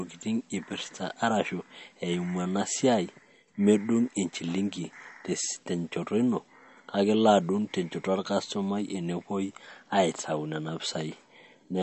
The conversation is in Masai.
intokitin ipirrta arashu eimu ena siai medung enchilingi tenchoto ino kake elo adung tenchoto orkastomai tenepuoi aitau nena pisai